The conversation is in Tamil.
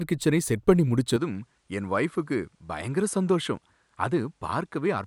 கிச்சனை செட் பண்ணி முடிச்சதும் என் வொய்ஃபுக்கு பயங்கர சந்தோஷம். அது பார்க்கவே